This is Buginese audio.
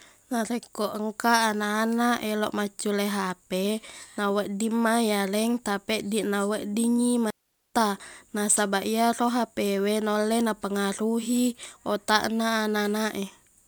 Narekko engka anak-anak eloq maccule hp nawedding ma yareng tapeq deqna weddingngi maetta nasabaq iyaro hp we naulle napengaruhi otakna ananak e